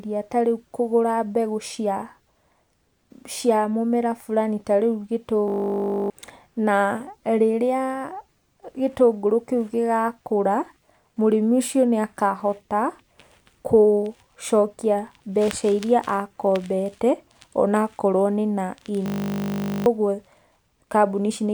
ta riũ ta rĩu kũgũra mbegu cia mũmera fulani ta rĩu gĩtũngũrũ na rĩrĩa gĩtũngũrũ kĩũ gĩgakũra ,mũrĩmi ũcio nĩakahota kũcokia mbeca iria akombete, onakorwo nĩ na interest koguo kambũni ici nĩ